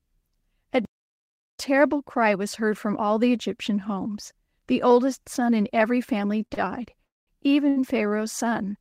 At terrible cry was heard from all the Egyptian homes. The oldest son in every family died, even Pharaoh's son.